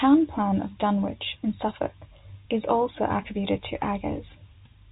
town plan of Dunwich in Suffolk is also attributed to Agas.